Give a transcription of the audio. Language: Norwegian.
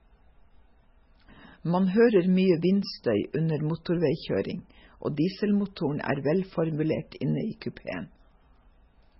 Man hører mye vindstøy under motorveikjøring, og dieselmotoren er velformulert inne i kupeen.